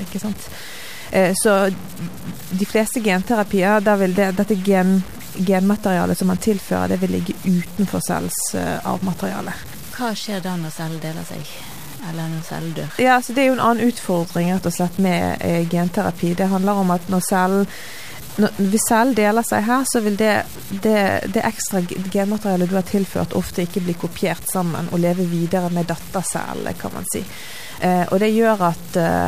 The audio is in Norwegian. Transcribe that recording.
ikke sant? Eh, så de fleste genterapier, der vil det, dette gen, genmaterialet som man tilfører, det vil ligge utenfor cells arvmateriale. Hva skjer da når cellen deler seg? Eller når cellen dør. Ja, så Det er jo en annen utfordring rett og slett med eh, genterapi. Det handler om at når cellen hvis cellen deler seg her, så vil det, det, det, ekstra genmaterialet du har tilført, ofte ikke bli kopiert sammen og leve videre med dattercellene, kan man si. Eh, og det gjør at eh,